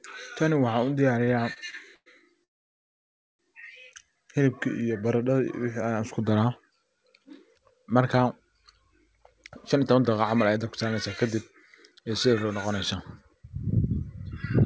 Tani waxan u diyariya xilibka iyo baradadha iyo wixi ayan isku daraa, marka shan iyo toban daqiqo aya dabka saresa kadib ayay sidha larabe noqonesa.